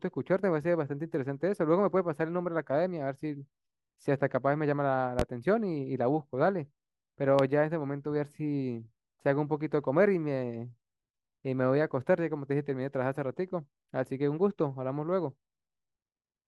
escucharte, me parece bastante interesante eso. Luego me puede pasar el nombre de la academia, a ver si, si hasta capaz me llama la, la atención y, y la busco, dale. Pero ya en este momento voy a ver si, si hago un poquito de comer y me, y me voy a acostar, ya como te dije, terminé de trabajar hace ratico. Así que un gusto, hablamos luego.